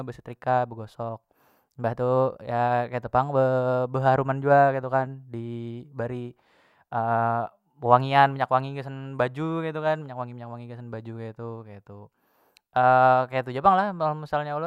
besetrika begosok mbah tu ya ketu pang be- beharuman jua ketu kan dibari bewangian minyak wangi gasan baju ketu kan minyak wangi- minyak wangi gasan baju keitu- keitu. ketu ja pang lah misalnya ulun